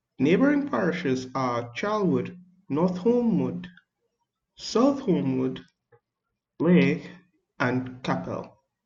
Neighbouring parishes are Charlwood, North Holmwood, South Holmwood, Leigh and Capel.